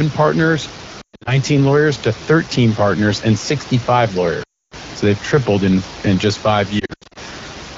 partners and 19 lawyers to 13 partners and 65 lawyers. So they've tripled in, in just five years.